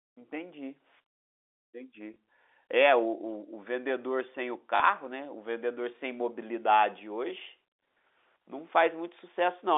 Entendi, entendi. É, o, o, o vendedor sem o carro, né? O vendedor sem mobilidade hoje, não faz muito sucesso, não.